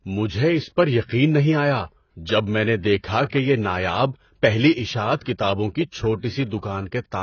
مجھے اس پر یقین نہیں آیا جب میں نے دیکھا کہ یہ نایاب پہلی اشاعت کتابوں کی چھوٹی سی دکان کے